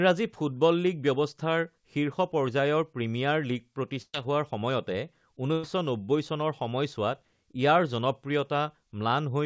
ইংৰাজী football league ব্যৱস্থাৰ শীৰ্ষ পৰ্যায় প্ৰিমিয়াৰ লীগ প্ৰতিষ্ঠা হোৱাৰ সময়তে ১৯৯০ চনৰ সময়ছোৱাত ইয়াৰ জনপ্ৰিয়তা ম্লান হৈ